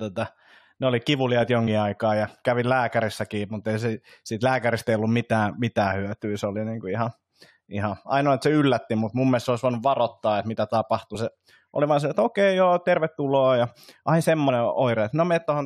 tota, ne oli kivuliat jonkin aikaa ja kävin lääkärissäkin, mutta ei se, siitä lääkäristä ei ollut mitään, mitään hyötyä, se oli niin kuin ihan, ihan, ainoa, että se yllätti, mutta mun mielestä se olisi voinut varoittaa, että mitä tapahtuu. Se oli vaan se, että okei, okay, joo, tervetuloa ja ai semmoinen oire, että no me tuohon